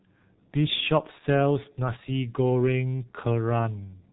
this shop sells Nasi Goreng Kerang